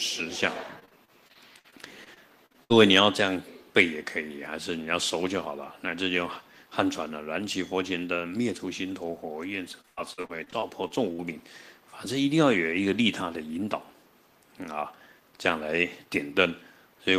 实相。各位，你要这样背也可以，还是你要熟就好了。那这就。汉传的，燃起佛前灯，灭除心头火，愿此大智慧照破众无明。反正一定要有一个利他的引导，啊，这样来点灯。所以